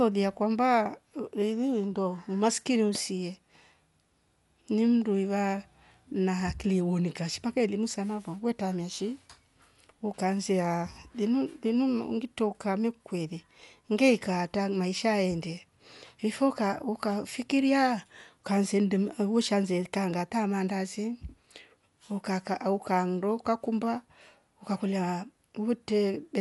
ngelolia kwamba wei- weinyindo umaskini usie nimdwela una hakiri wonika shika fe elimu sana vavotamia shi, ukaanzia limu limu maungitoka me kwere nge ikaata maisha ende ifoka uka fikiria ukaanze mnde avushaze ka ngata maandazi ukaka au ukandoka kumba ukakola huvute